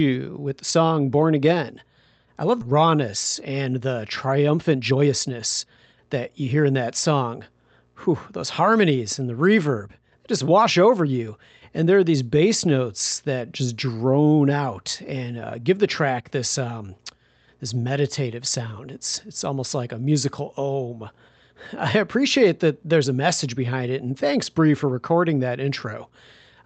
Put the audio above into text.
with the song Born Again. I love the rawness and the triumphant joyousness that you hear in that song. Whew, those harmonies and the reverb just wash over you. And there are these bass notes that just drone out and uh, give the track this um, this meditative sound. It's it's almost like a musical ohm. I appreciate that there's a message behind it, and thanks, Bree, for recording that intro.